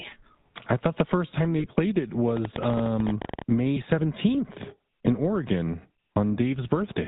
I thought the first time they played it was um, May 17th in Oregon on Dave's birthday.